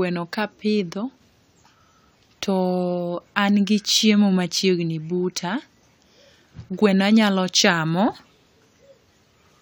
gweno ka apidho to an gi chiemo ma chiegni buta, gweno anyalo chamo,